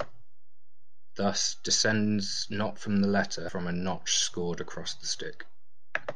Thus, descends not from the letter from a notch scored across the stick.